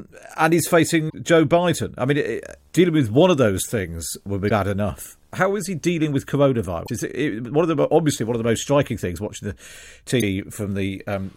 and he's facing Joe Biden. I mean, it, dealing with one of those things would be bad enough how is he dealing with coronavirus? Is it, it, one of the obviously one of the most striking things watching the TV from the um,